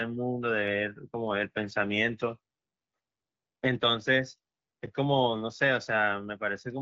el mundo, de ver como el pensamiento. Entonces, es como, no sé, o sea, me parece